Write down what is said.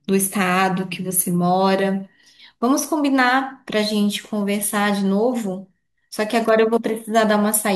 do estado que você mora. Vamos combinar para a gente conversar de novo? Só que agora eu vou precisar dar uma